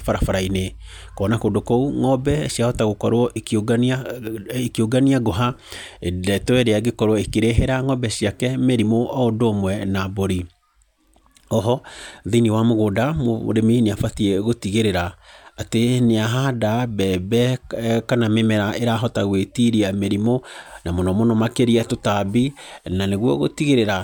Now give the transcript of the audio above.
barabara-inĩ, kuona kũndũ kũu ngombe ciahota gũkorwo ikĩũngania ngũha, ndeto ĩrĩa ĩngĩkorwo ĩkĩrehera ngombe ciake mĩrimũ o ũndũ ũmwe na mbũri. Mũrĩmi nĩ abatiĩ gũtigĩrĩra atĩ nĩahanda mbembe kana mĩmera ĩrahota gwĩtiria mĩrimũ na mũno mũno makĩria tũtambi na nĩguo gũtigĩrĩra